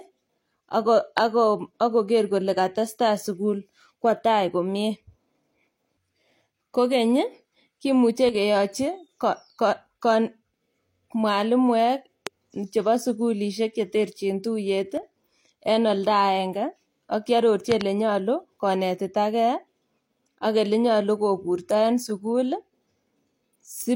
okoker kole kitestai sugul kwotai komie. Kokeny ih kimuche keyachi mwalimuek chebo sugulisiek cheterchin tuyet ih en olda aenge akyarorchi konetitage ak olenyalu koburto en sugul ih ,